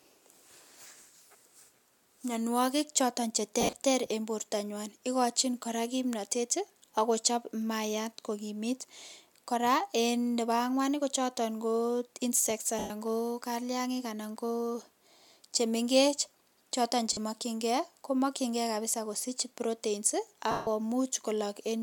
mionuokik choton cheterter en bortanywan ikochin koraa kimnotet ak kochob maayat kokimit, koraa en nebo angwan kochoton koo insect anan koo kaliangik anan ko chemengech choton chemokyingee, komokyingee kosich kabisa protein ii akomuch kolok en